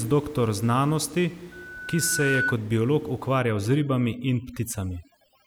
doktor znanosti, ki se je kot biolog ukvarjal z ribami in pticami.